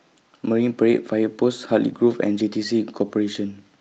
Marine Parade Fire Post Hartley Grove and J T C Corporation